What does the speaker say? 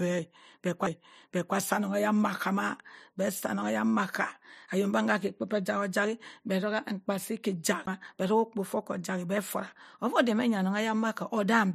beh itbeh kah sa anongheya maker ‘beh seh anonheya makah ayo banga ahay ekpo koh jahojai beh zoha nkpa si khi jai beh zoha okpo foh koh jai beh forahovoh dey meh ọnong he makah odambeh